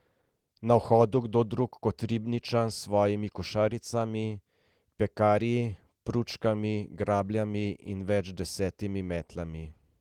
Na vhodu kdo drug kot Ribnčan s svojimi košaricami, pekarji, pručkami, grabljami in več deset metlami.